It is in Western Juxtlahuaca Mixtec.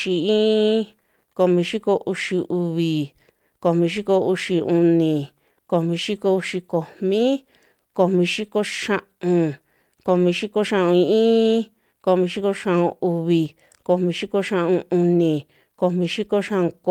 iin, komi xiko uxiuvi, komi xiko uxi uni, komi xiko uxi komi, komi xiko xia'un, komixiko xia'un iin, komi xiko xia'un uvi, komi xiko xia'un uni, komi xiko xia'un